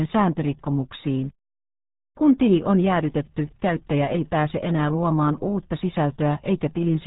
sääntörikkomuksiin. Kun tili on jäädytetty, käyttäjä ei pääse enää luomaan uutta sisältöä eikä tilin